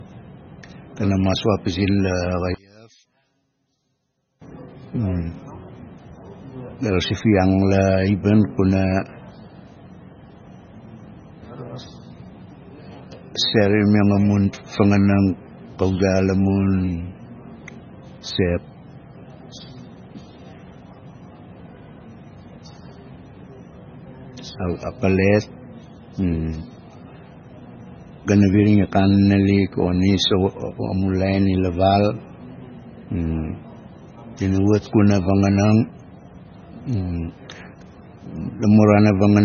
ga rasi fa wiyaang la iban kuna serim ang a mun fanganang ka wuzaa la mu se a palet gana viring a kaana nalik o nis a mu laain ila vaal dina wat kuna vanganang la muraana